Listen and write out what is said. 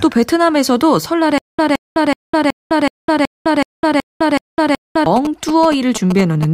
또 베트남에서도 설날에 멍뚜어이를 준비해 놓는데